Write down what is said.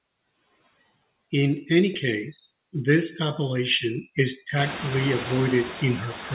In any case, this appellation is tactfully avoided in her